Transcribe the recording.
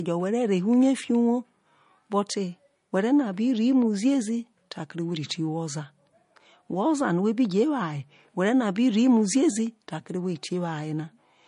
jo̱ we̱ re reho uye fiho̱ uwo but wo re na bi ri mu ziezi tao re who̱ te ti wo oza, whe oza no̱ obi je who aye who̱ re̱ na bi ri mu ziezi tao kere wo te ti wo aye an